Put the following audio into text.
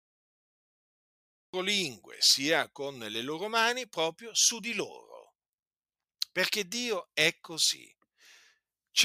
lingue, sia con le loro mani, proprio su di loro. Perché Dio è così. C'è